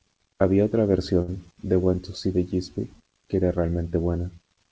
Había otra versión de "Went to See the Gypsy" que era realmente buena...